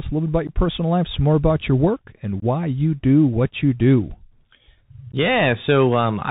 us a little bit about your personal life, some more about your work, and why you do what you do. Yeah, so um,